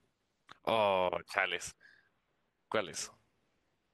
Oh, chales. ¿Cuál es?